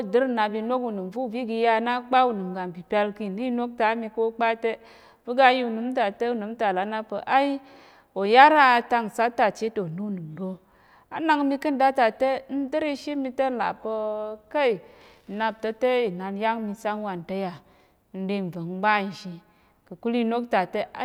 dər nnap inok unəm va̱ uvi gi ya na kpa unəm ga mpipyal ki inok ta mi ko kpa te va̱ ga ya unəm ta te unəm á ta là á na pa̱ ai ò yar atak nsat á ta chit ò na unəm ro. Á nak mi ká̱ nda ta te ndər ishi mi te, n là pa̱ kai, nnap ta̱ te inan yáng mi sáng wanta̱ yà? N le nva̱ng n ɓa nzhi ka̱kul inok ta te